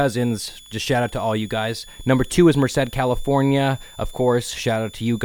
cousins, just shout out to all you guys. Number two is Merced, California. Of course, shout out to you